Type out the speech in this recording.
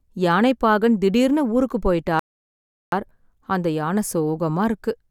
யானை பாகன் திடீர்னு ஊருக்குபோய்ட்டார். அந்த யான சோகமா இருக்கு.